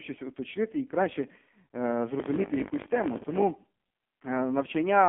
щось уточнити і краще е, зрозуміти якусь тему. Тому. Е, навчання